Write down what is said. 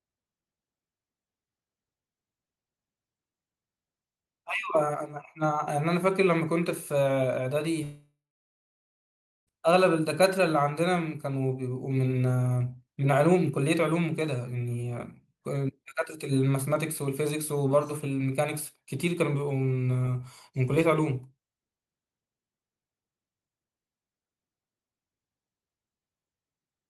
انا احنا يعني انا فاكر لما كنت في اعدادي اغلب الدكاتره اللي عندنا كانوا بيبقوا من من علوم كليه علوم وكده يعني دكاتره الماثماتكس والفيزيكس وبرضه في الميكانيكس كتير كانوا بيبقوا من من كليه علوم